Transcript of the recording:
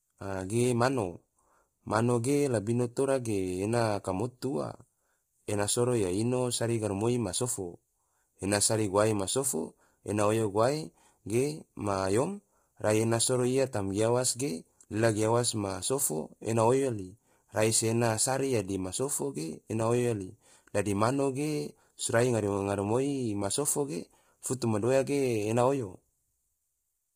a ge mano, mano ge labino tora ge ena kam otu ua, ena soro yaino sari ngaramoi ma sofo. ena sari guae ma sofo, ena oyo guae ge ma yom, rai ena soro ia tam giawas ge lila giawas ma sofo ena oyo yali, rai se ena sari yadi ma sofo ge ena oyo yali. dadi mano ge sorai ngaramoi ma sofo ge, futu madoya ge ena oyo.